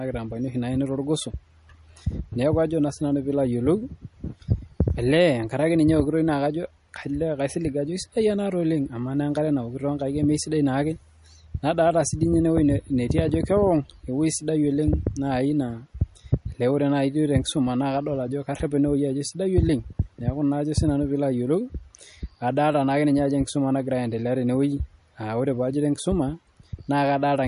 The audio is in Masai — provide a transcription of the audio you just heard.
kitampaani oshi naeni toorgoso. Neeku ajo naa sinanu piilo ayielou, elee enkare ake ninye eokitoi naa kaisilig ajo aisidai enaare oleng'. Amaa naa enkare naoki toonkaik eme esiadai naake. Nadolita sii sininye enewuoji netii ajo kewong, ewoji sidai oleng' naai naa ole wore akeenya naaji tenkisuma naa kadol ajo karep enewuoji ajo esidai oleng'. Neeku kajo naa sinanu piilo ayielou, adolita naake ninye ajo enkisuma nakira aendelea tenewoji, aa wore paajito enkisuma, naa kadoolta